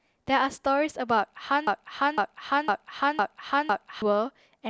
there are stories about Han Brewer